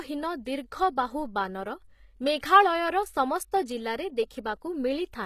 ଦୀର୍ଘବାହୁ ବାନର ମେଘାଳୟର ସମସ୍ତ ଜିଲ୍ଲାରେ ଦେଖିବାକୁ ମିଳିଥାନ୍ତି